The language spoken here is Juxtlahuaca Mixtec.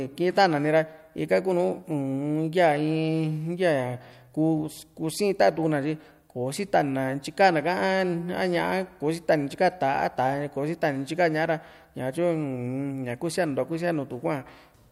kii ta´an na ra ika kunu yaa in ya kuu sii´n ta´an tuku na tyi kò´o ta´ni na intyi ka´naka a ñá´a ko sitani intyi ka tá´a a tá´a kositani ntyi ka ñá´a ra ñatyu uu-n ña kusianuntu´a kusianutu kuá